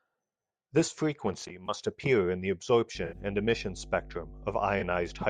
This frequency must appear in the absorption and emission spectrum of ionized